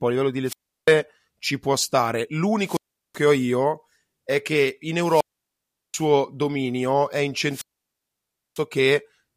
a livello di letture ci può stare. L'unico ho io è che in suo dominio è incentivato che